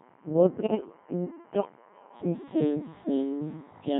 Water intoxication